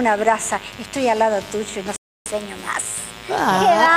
una brasa. Estoy al lado tuyo y no sueño más. ¡Qué bárbaro!